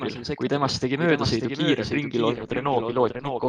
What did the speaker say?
viimasel sektoril, kui temast tegi möödasõidu kiirel ringil olnud Renault' piloot Nico